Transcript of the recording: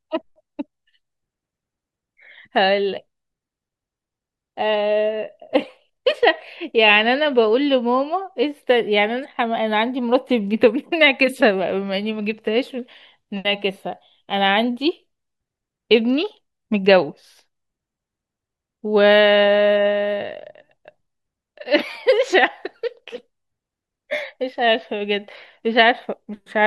هقول آه... يعني انا بقول لماما است... يعني انا حم... انا عندي مرتب طب نعكسها بقى بما اني ما جبتهاش نعكسها انا عندي ابني متجوز و مش عارفة مش عارفة بجد مش عارفة مش